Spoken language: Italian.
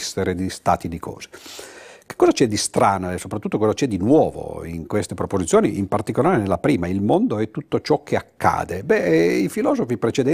di stati di cose. Che cosa c'è di strano e soprattutto cosa c'è di nuovo in queste proposizioni, in particolare nella prima, il mondo è tutto ciò che accade? Beh, i filosofi precedenti